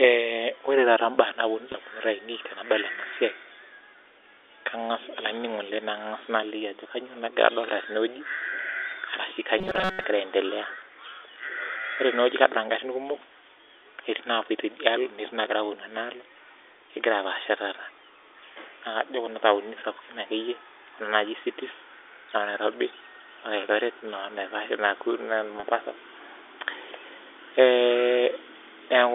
ore entoki nalotu indamunot ainei tenadol ena baye, kaangaas ninye aliki ajo kanyioo naloito dukuya tene amuu kadoolta inkarin kumook egira apaasha neeja intaonini sapukin etii oleng naijo mombasa, Nairobi, Eldoret